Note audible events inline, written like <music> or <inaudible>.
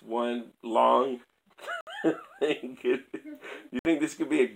one long <laughs> thing could. You think this could be a,